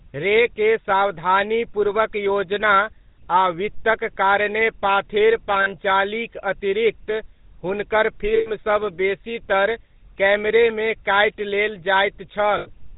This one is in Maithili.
रे के सावधानीपूर्वक योजना आ वित्तक कारणेँ पाथेर पाञ्चालीक अतिरिक्त हुनकर फिल्मसब बेसीतर कैमरेमे काटि लेेल जाइत छल।